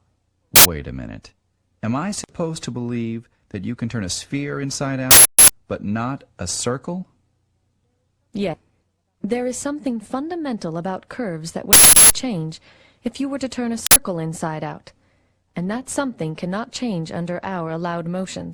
Wait a minute. Am I supposed to believe that you can turn a sphere inside out, but not a circle? Yes. There is something fundamental about curves that would have to change if you were to turn a circle inside out and that something cannot change under our allowed motions.